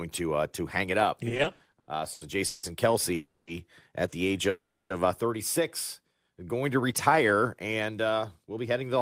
to uh, to hang it up. Yep. Uh, so Jason Kelce, at the age of uh, 36, going to retire and uh, will be heading to the